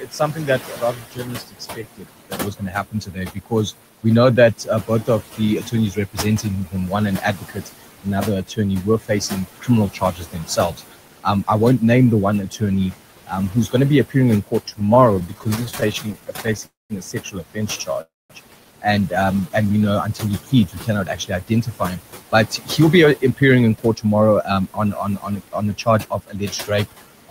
it's something that a lot of journalists expected that was going to happen today because we know that uh, both of the attorneys representing him, one an advocate, another attorney, were facing criminal charges themselves. Um, I won't name the one attorney um, who's going to be appearing in court tomorrow because he's facing uh, facing a sexual offence charge, and um, and we know until he pleads, we cannot actually identify him. But he'll be uh, appearing in court tomorrow tomorrow um, on on on a, on a charge of alleged rape uh, or attempted